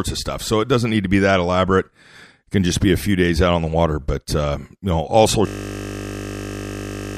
of stuff. So it doesn't need to be that elaborate can just be a few days out on the water. But uh, you know, all sorts